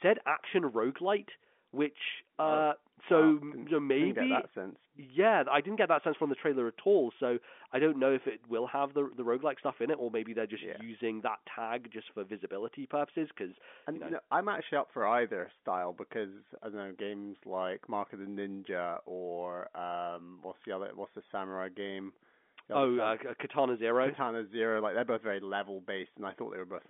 said action roguelite which uh, oh, so you know, maybe that sense. Yeah, I didn't get that sense from the trailer at all. So I don't know if it will have the the roguelike stuff in it, or maybe they're just yeah. using that tag just for visibility purposes. Because and you know, you know, I'm actually up for either style because I don't know games like Mark of the Ninja or um, what's the other what's the samurai game. oh, uh, Katana Zero. Katana Zero, like they're both very level based, and I thought they were both